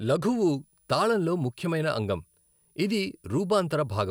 లఘువు తాళంలో ముఖ్యమైన అంగం, ఇది రూపాంతర భాగం.